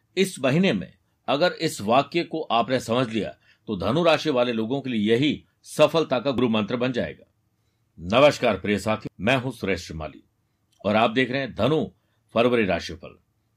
इस महीने में अगर इस वाक्य को आपने समझ लिया तो धनु राशि वाले लोगों के लिए यही सफलता का गुरु मंत्र बन जाएगा नमस्कार प्रिय साथियों मैं हूं सुरेश श्रीमाली और आप देख रहे हैं धनु फरवरी राशिफल